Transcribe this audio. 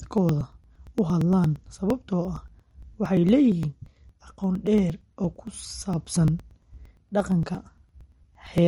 dadkooda u hadlaan sababtoo ah waxay leeyihiin aqoon dheer oo ku saabsan dhaqanka,